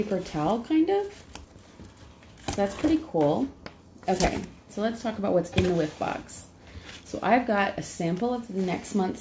paper towel kind of. that's pretty cool. Okay, so let's talk about what's in the whiff box. So I've got a sample of the next month's